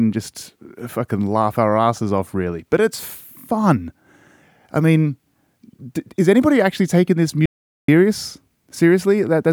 and just fucking laugh our asses off, really. But it's fun. I mean, d- is anybody actually taking this music serious? Seriously, that that's